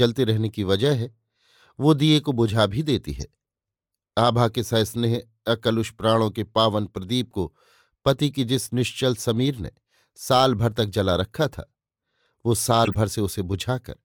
जलते रहने की वजह है वो दिए को बुझा भी देती है आभा के सस्नेह अकलुष प्राणों के पावन प्रदीप को पति की जिस निश्चल समीर ने साल भर तक जला रखा था वो साल भर से उसे बुझाकर